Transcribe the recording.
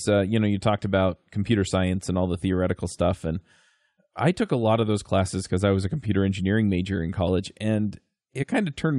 uh, you know you talked about computer science and all the theoretical stuff and I took a lot of those classes because I was a computer engineering major in college, and it kind of turned